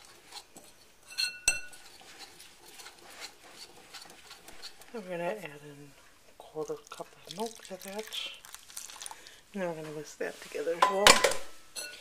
I'm going to add in a quarter cup of milk to that. Now we're going to whisk that together as well.